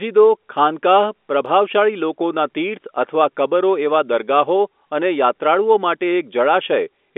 મસ્જિદો, ખાનકાહ, પ્રભાવશાળી લોકોના તીર્થ અથવા કબરો એવા દરગાહો અને યાત્રાળુઓ માટે એક જળાશય